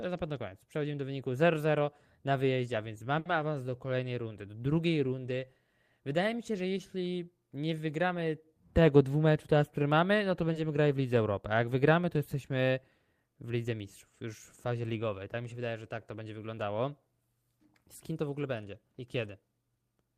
jest na pewno koniec. Przechodzimy do wyniku 0-0 na wyjeździe, a więc mamy awans do kolejnej rundy, do drugiej rundy. Wydaje mi się, że jeśli nie wygramy tego dwóch meczów teraz, które mamy, no to będziemy grali w Lidze Europy. A jak wygramy, to jesteśmy w Lidze Mistrzów, już w fazie ligowej. Tak mi się wydaje, że tak to będzie wyglądało. Z kim to w ogóle będzie i kiedy?